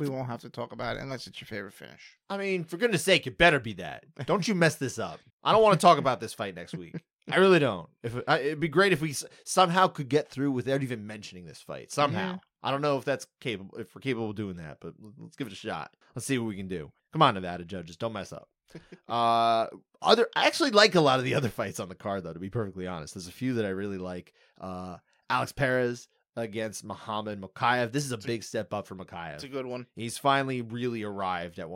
We won't have to talk about it unless it's your favorite finish. I mean, for goodness sake, it better be that. Don't you mess this up. I don't want to talk about this fight next week. I really don't. If I, it'd be great if we somehow could get through without even mentioning this fight mm-hmm. somehow. Mm-hmm. I don't know if that's capable if we're capable of doing that, but let's give it a shot. Let's see what we can do. Come on, Nevada judges, don't mess up. uh, other I actually like a lot of the other fights on the card though. To be perfectly honest, there's a few that I really like. Uh, Alex Perez against Muhammad Mokaev. This is a big step up for Mokaev. It's a good one. He's finally really arrived at